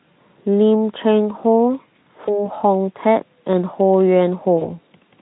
Lim Cheng Hoe Foo Hong Tatt and Ho Yuen Hoe